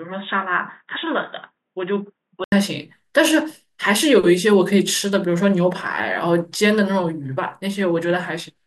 如说沙拉，它是冷的，我就不太行，但是还是有一些我可以吃的，比如说牛排，然后煎的那种鱼吧，那些我觉得还行。